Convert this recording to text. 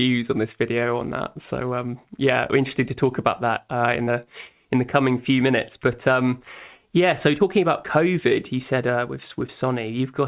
views on this video on that. So um, yeah, we're interested to talk about that uh, in the in the coming few minutes. But um, yeah, so talking about COVID, you said uh, with with Sonny, you've got